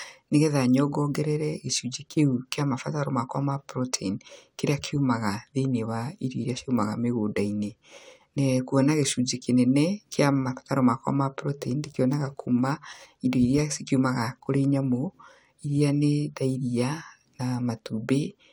nĩgetha nyongongerere gĩcũnje kĩu kia mabataro makwa ma protein kĩrĩa kĩumaga thĩiniĩ wa irio iria ciumaga mĩgũnda-inĩ, nĩ kuona gĩcunjĩ kĩnene kia mabataro makwa ma protein ndĩkĩonaga kũma indo iria cikiumaga kũrĩ nyamũ, irĩa nĩ ta iria na matumbĩ